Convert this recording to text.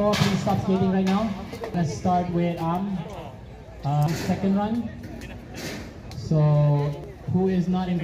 4, please stop skating right now. gonna start with arm, um, second run. So, who is not in